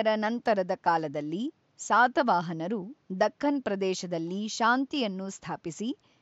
ನಂತರದ ಕಾಲದಲ್ಲಿ, ಸಾತವಾಹನರು ದಖ್ಖನ್ ಪ್ರದೇಶದಲ್ಲಿ ಶಾಂತಿಯನ್ನು ಸ್ಥಾಪಿಸಿ‌,